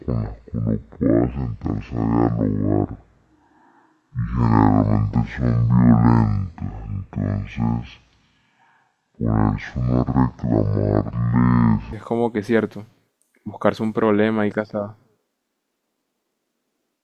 con las que uno pueda sentarse a dialogar y generalmente son violentos. Entonces, ponerse uno a reclamarles es como que cierto, buscarse un problema y casa